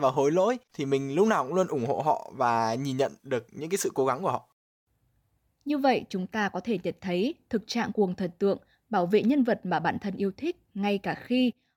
và hối lỗi thì mình lúc nào cũng luôn ủng hộ họ và nhìn nhận được những cái sự cố gắng của họ như vậy chúng ta có thể nhận thấy thực trạng cuồng thần tượng bảo vệ nhân vật mà bản thân yêu thích ngay cả khi